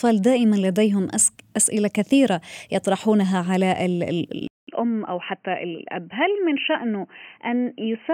دائما لديهم أسئلة كثيرة يطرحونها على الأم أو حتى الأب هل من شأنه أن يساعد